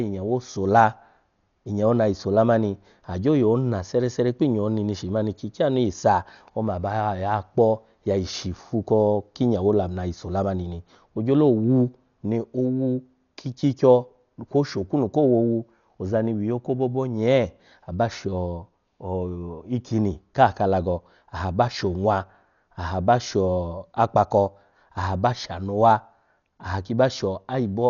yi inyawo sola, inyo na ayi sola mani, agyo yona sere, sere kpi inyo neneshi mani ki kyanu yi sa ome aba ya kpo shifu kok inyawo na ayi sola mani ni, ogyola wu, ni owu ki ikyikyo, osho okwunu ko wowu, oza ni wiyo ko bobo nyee, aba sho ikiyini ka ka alago, aha ba sho onwa, aha ba sha akpako, aha ba sha anowa, aha ki ba sha ayibo